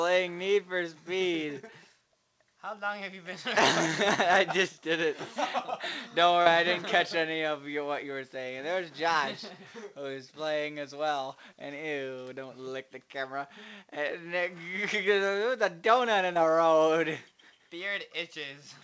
playing Need for Speed. How long have you been? I just did it. Don't worry, I didn't catch any of you, what you were saying. And there's Josh, who's playing as well. And ew, don't lick the camera. And Nick, there's a donut in the road. Beard itches.